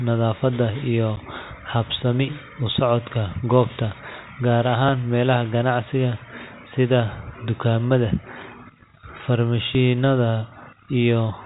nadafada iyo habsami usocodka gobta gaar ahan sidhe tukamada farmashinada iyo